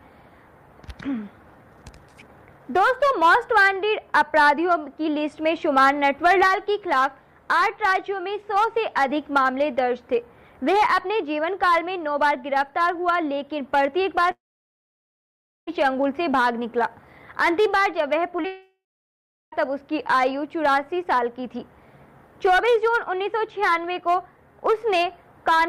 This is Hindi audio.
दोस्तों मोस्ट वांटेड अपराधियों की लिस्ट में शुमार नटवरलाल के खिलाफ आठ राज्यों में सौ से अधिक मामले दर्ज थे वह अपने जीवन काल में नौ बार गिरफ्तार हुआ लेकिन प्रत्येक बार चंगुल से भाग निकला अंतिम बार जब वह पुलिस तब उसकी आयु चौरासी साल की थी 24 जून उन्नीस को उसने